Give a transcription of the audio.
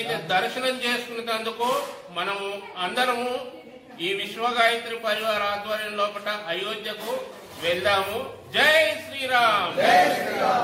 దర్శనం చేసుకున్నందుకు మనము అందరము ఈ విశ్వగాయత్రి పరివార ఆధ్వర్యం లోపల అయోధ్యకు వెళ్దాము జై శ్రీరామ్